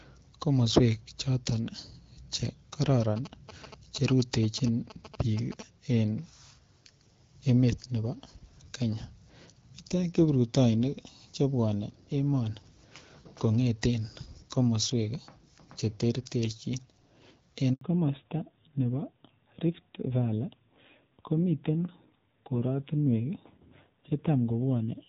komoswek choton chekororon cherutechin biik en emet nebo kenya miten kiprutoinik chebwonen emoni kong'eten komoswek cheterterchin en komosta nebo Rift Valley komiten korotinwek chetam kobwone